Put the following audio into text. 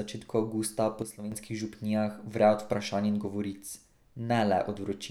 začetku avgusta po slovenskih župnijah vre od vprašanj in govoric, ne le od vročine.